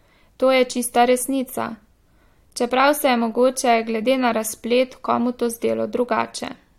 To je čista resnica, čeprav se je mogoče glede na razplet komu to zdelo drugače.